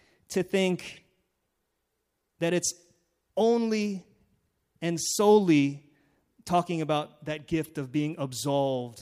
to think that it's only and solely talking about that gift of being absolved